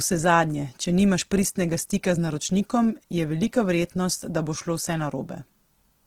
Navsezadnje, če nimaš pristnega stika z naročnikom, je velika verjetnost, da bo šlo vse narobe.